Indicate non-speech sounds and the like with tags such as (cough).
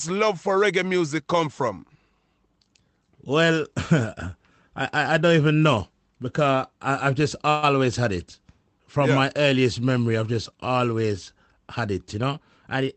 love for reggae music come from? Well, (laughs) I, I don't even know because I, have just always had it. From yeah. my earliest memory, I've just always had it, you know? And it,